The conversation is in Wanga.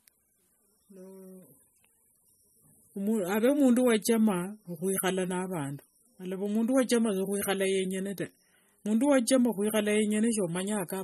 no, ave mundu wachama okhwikhala na vandu, yalava mundu wachama khwikhala yengene ta. Mundu wachama khwikhala yengene somanya